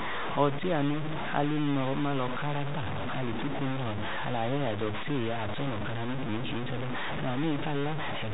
otiey aní-alí-ma-lor-okara kpa, alí-ku-ku, nor, ala-ayor-ya-otíey-ya, attor, okara ni-ki-yí-ki-yin-tar-tar, na-haa, nen-kalaah,